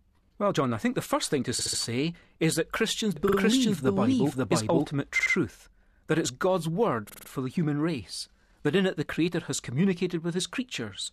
Well, John, I think the first thing to say is that Christians believe the Bible is ultimate truth, that it's God's word for the human race that in it the Creator has communicated with his creatures.